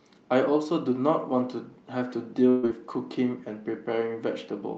I also do not want to have to deal with cooking and preparing vegetables